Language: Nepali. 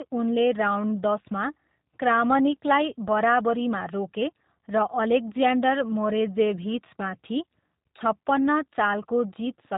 उनले राउन्ड दसमा क्रामनिकलाई बराबरीमा रोके र अलेक्ज्यान्डर मोरोजेभिचमाथि छपन्न चालको जितसहित